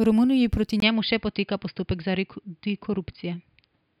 V Romuniji proti njemu še poteka postopek zaradi korupcije.